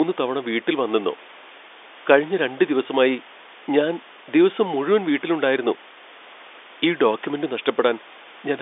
മൂന്ന് തവണ വീട്ടിൽ വന്നെണോ? കഴിഞ്ഞ രണ്ട് ദിവസമായി ഞാൻ ദിവസം മുഴുവൻ വീട്ടിലുണ്ടായിരുന്നു , ഈ ഡോക്യുമെന്റ് നഷ്ടപ്പെടാൻ ഞാൻ